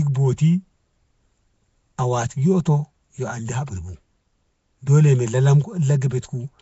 boti a wati yoto yyo habri bu dole la gabat ku